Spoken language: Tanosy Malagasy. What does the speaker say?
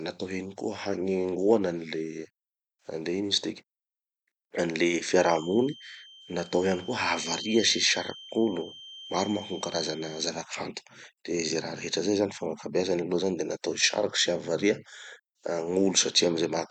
natao hoe ino koa, hanengoana any le, any le ino izy tiky, any le fiarahamony. Natao ihany koa hahavaria sy hisariky gn'olo. Maro manko gny karaza zava-kanto. De ze raha rehetra zay zany fa gn'ankabeazany aloha zany de natao hisariky sy hahavaria ah gn'olo satria amy ze maha